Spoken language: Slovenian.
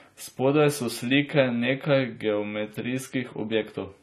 Spodaj so slike nekaj geometrijskih objektov.